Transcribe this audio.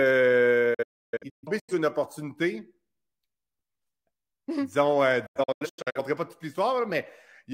euh, il est tombé sur une opportunité. Hum. Disons, disons là, je ne raconterai pas toute l'histoire, mais il